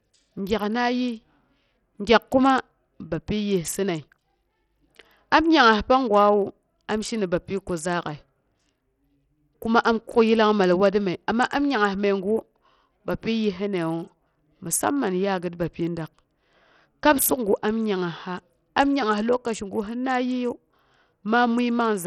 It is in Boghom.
gyakna yii, gyak kuma bapyi yissɨnəi, am yangngas pangwawu am she ni bapyi ko zaak'əi kuma an kuk yillangmal watrume ama an yangngas məiga. Bapyi yissenəi musamman yaagə bapyi dak, am yangngesa, am yangngas lokaci gu sɨnna yiiyu ma mui man